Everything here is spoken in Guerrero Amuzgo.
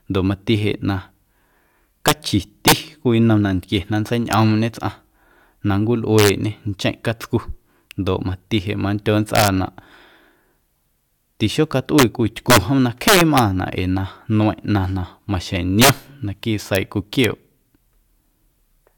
ndoꞌ mati jeꞌ na cachiti cwii nnom nantquie na nntseiñꞌoomꞌñe tsꞌaⁿ na nncwilꞌueeꞌñê ncheⁿꞌ catscu ndoꞌ mati jeꞌ mandyo nntsꞌaanaꞌ tixocatꞌuii cwii tycu jom na cjee mꞌaaⁿnaꞌ ee na nmeiⁿꞌ ꞌnaⁿ na maxjeⁿ niom naquiiꞌ seiiꞌ cwii quiooꞌ.